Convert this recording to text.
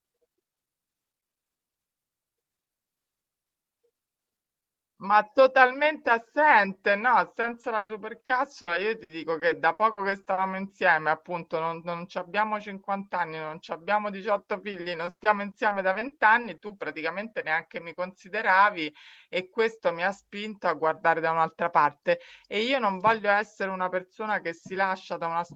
Ma totalmente assente, no, senza la supercazzola io ti dico che da poco che stavamo insieme, appunto, non, non ci abbiamo 50 anni, non ci abbiamo 18 figli, non stiamo insieme da 20 anni, tu praticamente neanche mi consideravi e questo mi ha spinto a guardare da un'altra parte e io non voglio essere una persona che si lascia da una